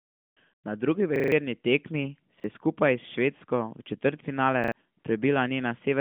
Na drugi večerni tekmi se je skupaj s Švedsko v četrtfinale prebila njena